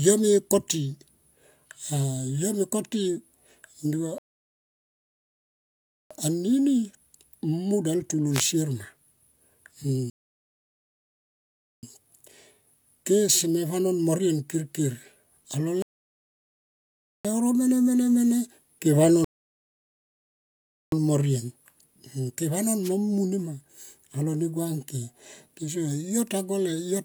yo me koti ah yo me koti anini mu deltu lol sier ma ke seme vanom morien kirkir alo leuro mene mene ke vanon mo mu nema alo ne gua ang ke. Ke soni anini kem tagole yo